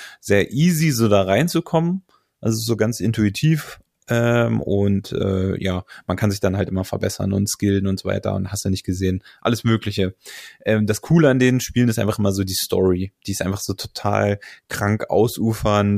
sehr easy, so da reinzukommen. Also so ganz intuitiv. Ähm, und äh, ja, man kann sich dann halt immer verbessern und skillen und so weiter und hast ja nicht gesehen. Alles Mögliche. Ähm, das Coole an den Spielen ist einfach immer so die Story. Die ist einfach so total krank ausufernd